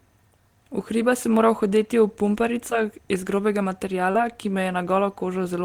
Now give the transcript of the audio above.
V hribe sem moral hoditi v pumparicah iz grobega materiala, ki me je na golo kožo zelo